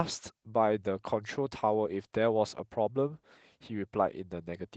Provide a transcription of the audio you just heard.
asked by the control tower if there was a problem he replied in the negative